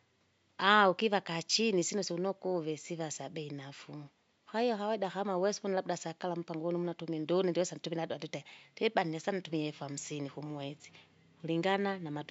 au kiva kachini sino syo nukuve siva syabei nafuu. Kwahiyo kawaida kama uwesa ukune labda sakala mpango uwinu mnatumie ndiune ndiwesa ntukinado atite. Tibane sana ntumie efu hamsini kumwesi, kulingana namatumizi